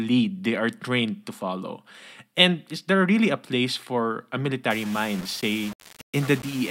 lead. They are trained to follow. And is there really a place for a military mind, say, in the